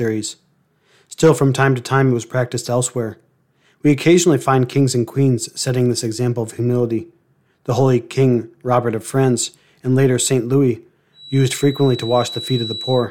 monasteries. Still, from time to time, it was practiced elsewhere. We occasionally find kings and queens setting this example of humility. The holy King Robert of France, and later St. Louis, used frequently to wash the feet of the poor,